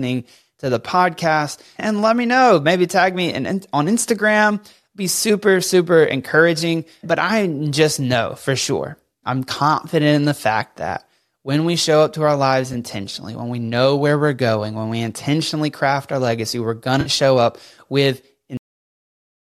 to the podcast, and let me know. Maybe tag me in, on Instagram. Be super, super encouraging. But I just know for sure. I'm confident in the fact that when we show up to our lives intentionally, when we know where we're going, when we intentionally craft our legacy, we're going show up with